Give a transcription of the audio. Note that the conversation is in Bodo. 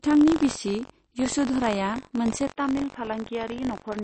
बिथांनि बिसि यशोधराया मोनसे तामिल फालांगियारि नख'रनि।